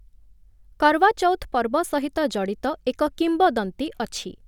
କରୱା ଚୌଥ ପର୍ବ ସହିତ ଜଡ଼ିତ ଏକ କିମ୍ବଦନ୍ତୀ ଅଛି ।